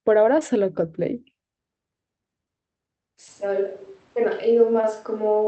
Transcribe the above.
por ahora solo Coldplay. Solo. Bueno, he ido más como